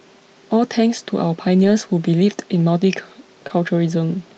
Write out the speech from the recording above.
all thanks to our pioneers who believed in multiculturalism